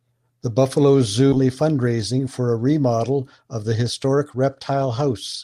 The Buffalo Zoo currently fundraising for a remodel of the historic Reptile House.